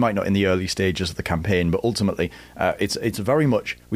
might not in the early stages of the campaign, but ultimately, uh, it's it's very much we've